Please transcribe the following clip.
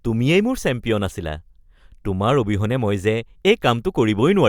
তুমিয়েই মোৰ চেম্পিয়ন আছিলা! তোমাৰ অবিহনে মই যে এই কামটো কৰিবই